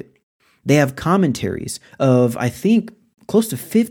it. They have commentaries of, I think, close to 15